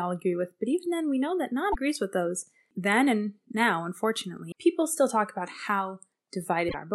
all agree with, but even then, we know that not agrees with those. Then and now, unfortunately, people still talk about how divided are, but